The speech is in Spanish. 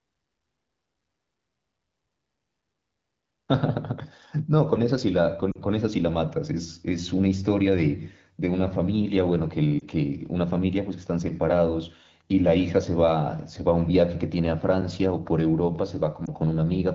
no, con esa sí la, con, con esa sí la matas, es, es una historia de, de una familia, bueno, que, el- que una familia pues que están separados. Y la hija se va, se va a un viaje que tiene a Francia o por Europa, se va como con una amiga,